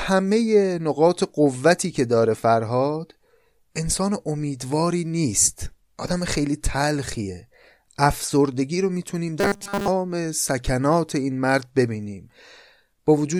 همه نقاط قوتی که داره فرهاد انسان امیدواری نیست آدم خیلی تلخیه افسردگی رو میتونیم در تمام سکنات این مرد ببینیم با وجود